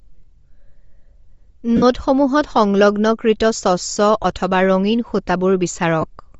নোটসমূহত সংলগ্নকৃত স্বচ্ছ অথবা ৰঙীন সুতাবোৰ বিচাৰক।